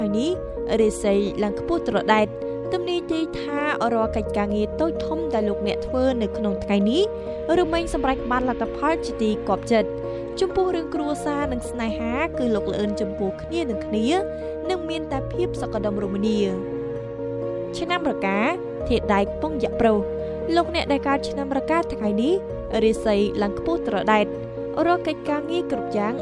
ងៃនេះរិស័យឡើងខ្ពស់ត្រដែតទំនាយទីថារាល់កិច្ចការងារតូចធំដែលលោកអ្នកធ្វើនៅក្នុងថ្ងៃនេះរមែងសម្រេចបានលទ្ធផលជាទីគាប់ចិត្តចំពោះរឿងគ្រួសារនិងស្នេហាគឺលោកលឿនចំពោះគ្នានឹងគ្នានឹងមានតែភាពសក្តំរមនាឆ្នាំរកាធាតដៃពងយៈប្រុសលោកអ្នកដែលកើតឆ្នាំរកាថ្ងៃនេះរាសីឡើងខ្ពស់ត្រដែតរាល់កិច្ចការងារគ្រប់យ៉ាង